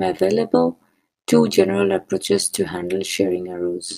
available, two general approaches to handle sharing arose.